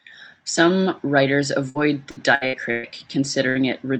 Some writers avoid the diacritic, considering it